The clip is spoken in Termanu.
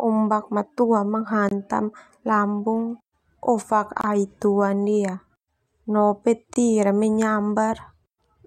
Ombak matua menghantam lambung ofak ai tua nia, no petir ah menyambar